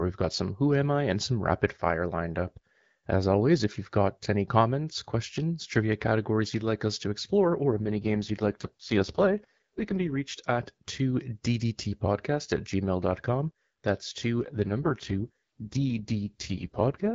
we've got some Who Am I and some Rapid Fire lined up. As always, if you've got any comments, questions, trivia categories you'd like us to explore, or mini games you'd like to see us play, we can be reached at 2ddtpodcast at gmail.com. That's 2, the number 2, ddtpodcast